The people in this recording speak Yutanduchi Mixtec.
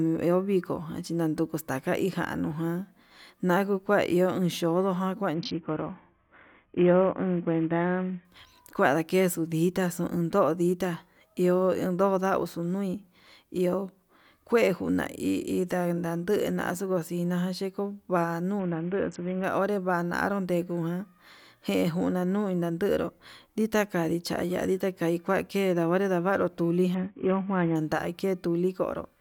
iho viko chinaduku taka ijanujan nakuu kua iho xhodo janchikonro iho kuenta kua ndakexu dita xondo ditá, iho n uxu nui iho kuenta hi na ndandu na'a xuu cosina xheko kua nuu naduxu ika, onre vanaru ndeko njuan ndinda chunre ngueyo nditandi chaya nditakai kue nda onré ndavyu tundijan iho kua ndanta tuyi konró.